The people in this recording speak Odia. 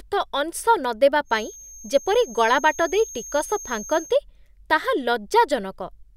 ଅଂଶ ନ ଦେବା ପାଇଁ ଯେପରି ଗଳାବାଟ ଦେଇ ଟିକସ ଫାଙ୍କନ୍ତି, ତାହା ଲଜ୍ଜାଜନକ।